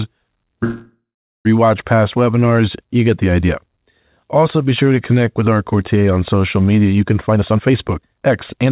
rewatch past webinars. You get the idea. Also, be sure to connect with our courtier on social media. You can find us on Facebook, X, and